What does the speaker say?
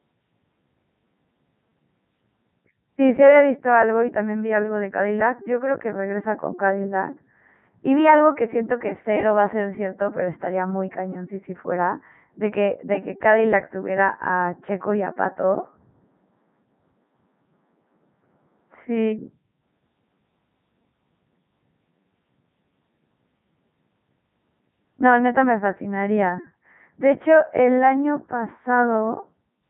Sí, sí había visto algo y también vi algo de Cadillac. Yo creo que regresa con Cadillac. Y vi algo que siento que cero va a ser cierto, pero estaría muy cañón si sí fuera, de que, de que Cadillac tuviera a Checo y a Pato. Sí, no, neta me fascinaría. De hecho, el año pasado,